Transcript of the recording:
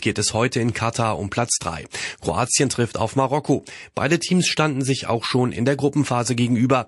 geht es heute in Katar um Platz 3. Kroatien trifft auf Marokko. Beide Teams standen sich auch schon in der Gruppenphase gegenüber.